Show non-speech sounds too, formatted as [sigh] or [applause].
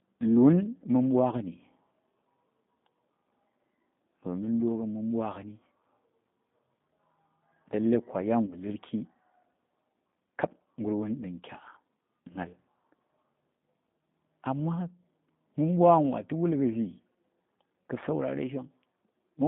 lun mən bwagəni don lugən mən bwagəni lalai kwa yan larki kab gərwan ɗan kya ngal amma mən bwagən wa tə wulgə vi kə [unintelligible] mən